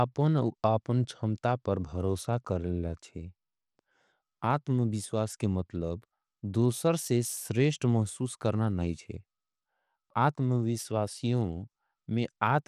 आपन औँ आपन छम्ता पर भरोसा कर लेला छे। आत्मविश्वास के मतलब दोसर से स्रेष्ट महसूस करना नहीं छे। आत्मविश्वासियों में